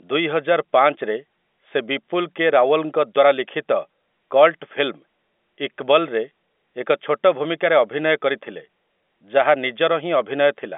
ଦୁଇହଜାର ପାଞ୍ଚରେ ସେ ବିପୁଲ କେ ରାୱଲଙ୍କ ଦ୍ୱାରା ଲିଖିତ କଲ୍ଟ ଫିଲ୍ମ 'ଇକ୍‌ବଲ୍‌'ରେ ଏକ ଛୋଟ ଭୂମିକାରେ ଅଭିନୟ କରିଥିଲେ, ଯାହା ନିଜର ହିଁ ଅଭିନୟ ଥିଲା ।